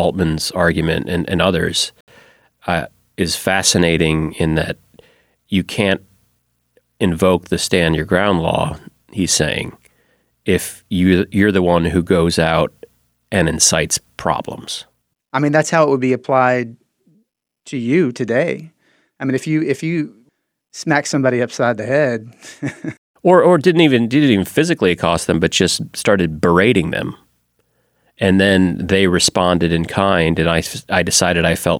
Altman's argument and, and others uh, is fascinating in that you can't invoke the stand your ground law, he's saying, if you, you're the one who goes out and incites problems. I mean, that's how it would be applied to you today. I mean, if you if you smack somebody upside the head. or or didn't even didn't even physically accost them, but just started berating them. And then they responded in kind, and I, I decided I felt